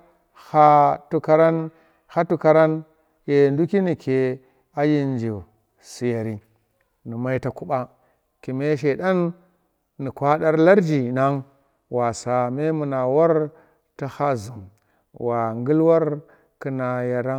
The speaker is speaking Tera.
kha tukarang ye nduki nyke adyin jif suyeri nu maitaku ba, kume shaitan nu kwadar larji nang wa sa memuna war tu kha zum wagulwar kuna yarang